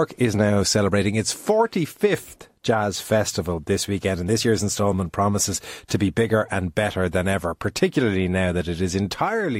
is now celebrating its 45th Jazz Festival this weekend, and this year's instalment promises to be bigger and better than ever, particularly now that it is entirely